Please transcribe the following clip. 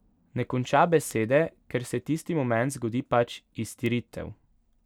Ne konča besede, ker se tisti moment zgodi pač iztiritev.